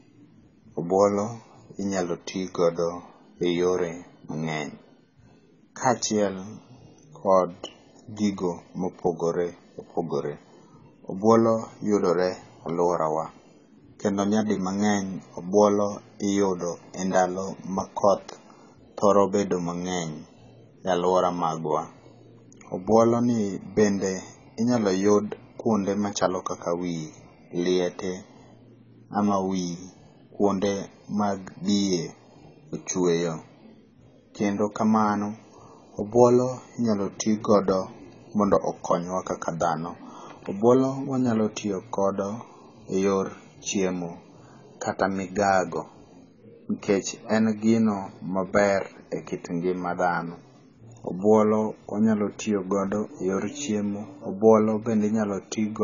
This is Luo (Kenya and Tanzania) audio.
Obuolo inyalo ti godo eyore mang'eny. Kaachiel kod gigo mopogore opogore. Obuolo yudore e aluorawa kendo nyadimang'eny obuolo iyudo endalo ma koth thoro bedo mang'eny e aluora magwa. Obuoloni bende inyalo yud kuonde machalo kaka wi liete ama wi kuonde mag biye ochweyo. Kendo kamano, obuolo inyalo ti godo mondo okonywa kaka dhano. Obuolo wanyalo tiyo godo eyor chiemo kata migago nikech en gino maber ekit ngima dhano. Obuolo wanyalo tiyo godo eyor chiemo, obuolo bende inyalo ti